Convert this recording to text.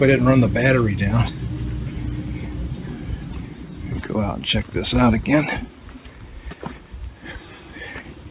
I didn't run the battery down. Go out and check this out again.